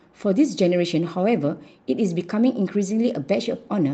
for this generation however it is becoming increasingly a badge of honour